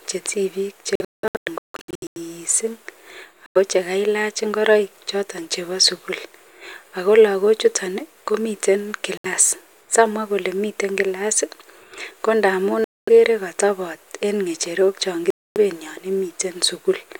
chetibiik chegororon kot miiising chegailach ngoroik choton chebo sugul, ago lagok chuton iih komiten kilaas samwa kole miten kilaas iih ko ndamuun ogere kotobot en ngecherook chon kitebeen yoo imiten sugul